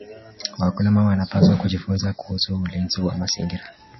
Wakulima wanapaswa kujifunza kuhusu ulinzi wa mazingira.